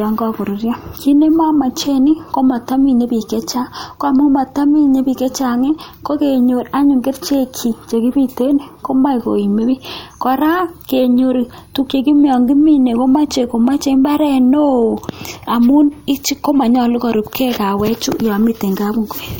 yan kakorurio. Kiit kityo ne mamachen ko mamine biik che chang, ko mata mine biik che chang ko kenyor anyon kerchek chich che kibiten komae koime biik. Kora kenyor tukchon kimine komache mbaret neoo ichi ko manyolu korubgei kawechu yamiten